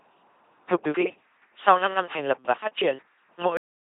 Thưa quý vị, sau 5 năm thành lập và phát triển, mô hình